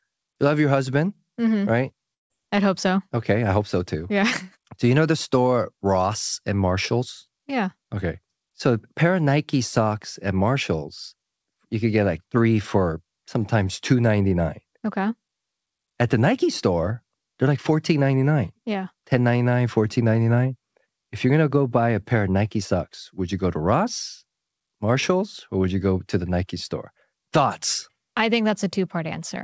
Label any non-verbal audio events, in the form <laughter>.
you love your husband, mm-hmm. right? I'd hope so. Okay, I hope so too. Yeah. <laughs> Do you know the store Ross and Marshalls? Yeah. Okay. So pair of Nike socks at Marshalls, you could get like three for sometimes two ninety nine. Okay. At the Nike store, they're like fourteen ninety nine. Yeah. Ten ninety nine, fourteen ninety nine. If you're going to go buy a pair of Nike socks, would you go to Ross, Marshalls, or would you go to the Nike store? Thoughts? I think that's a two part answer.